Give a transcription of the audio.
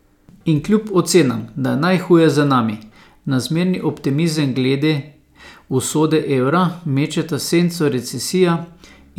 In kljub ocenam, da je najhuje za nami, na zmerni optimizem glede usode evra mečeta senco recesija